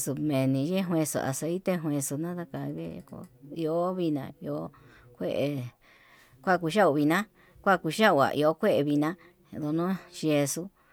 meni ya'a kuexo aceite kuexo nada ndejo'o iho kuina iho kué kuakuchau kuina kua kuchau iho kué kuina no nuu yexo'o